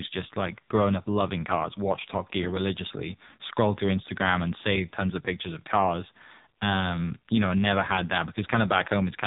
just like grown up loving cars, watched Top Gear religiously, scrolled through Instagram and saved tons of pictures of cars. Um, you know, never had that because kind of back home, it's kind